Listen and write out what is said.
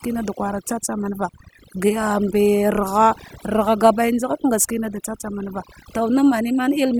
gida dema ragha aya ragha digaskiya nga tsatsanva ragh gabadaya njaghaka to na maman thine